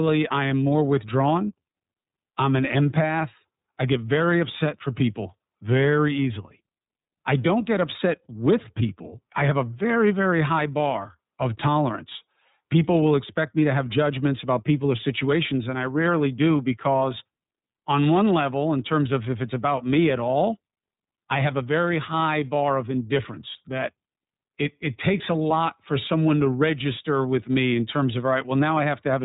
I am more withdrawn. I'm an empath. I get very upset for people very easily. I don't get upset with people. I have a very, very high bar of tolerance. People will expect me to have judgments about people or situations, and I rarely do because, on one level, in terms of if it's about me at all, I have a very high bar of indifference that it, it takes a lot for someone to register with me in terms of all right well now i have to have an